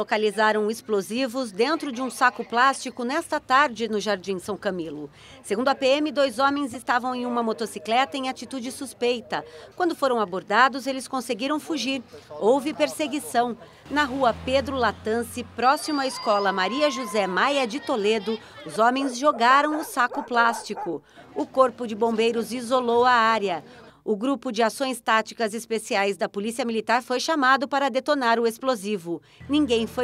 localizaram explosivos dentro de um saco plástico nesta tarde no Jardim São Camilo. Segundo a PM, dois homens estavam em uma motocicleta em atitude suspeita. Quando foram abordados, eles conseguiram fugir. Houve perseguição. Na rua Pedro Latance, próximo à escola Maria José Maia de Toledo, os homens jogaram o saco plástico. O corpo de bombeiros isolou a área o Grupo de Ações Táticas Especiais da Polícia Militar foi chamado para detonar o explosivo. Ninguém foi